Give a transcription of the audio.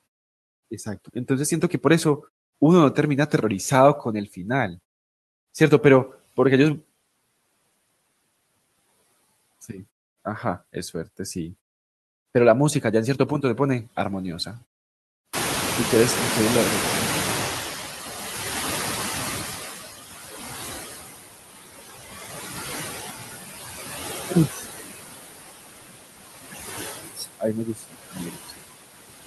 Exacto. Entonces siento que por eso uno no termina aterrorizado con el final, ¿cierto? Pero porque ellos... Sí. Ajá, es suerte, sí. Pero la música ya en cierto punto se pone armoniosa. Si quieres, si quieres lo, lo podemos ver. Uf, a mí me gusta, a mí me gusta.